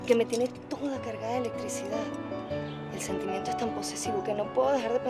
que me tiene toda cargada de electricidad. El sentimiento es tan posesivo que no puedo dejar de